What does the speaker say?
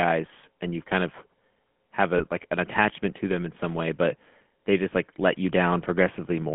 guys and you kind of have a like an attachment to them in some way, but they just like let you down progressively